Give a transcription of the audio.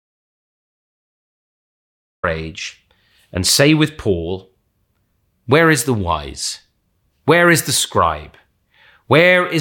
we age and say with Paul, Where is the wise? Where is the scribe? Where is